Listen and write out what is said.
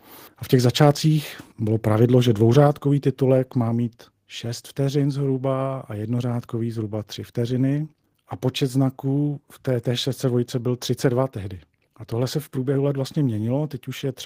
A v těch začátcích bylo pravidlo, že dvouřádkový titulek má mít 6 vteřin zhruba a jednořádkový zhruba 3 vteřiny a počet znaků v té též srdce dvojice byl 32 tehdy. A tohle se v průběhu let vlastně měnilo, teď už je